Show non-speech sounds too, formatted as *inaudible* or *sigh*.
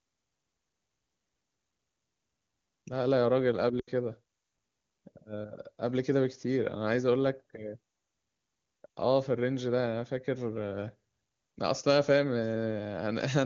لا لا يا راجل قبل كده آه، قبل كده بكتير انا عايز اقول لك اه في الرينج ده انا فاكر آه، انا اصلا فاهم آه، انا *laughs*